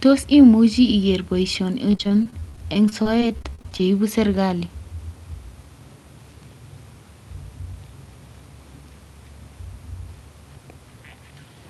Tos imoche iger boisionik ochon en soet cheyobu sirkali?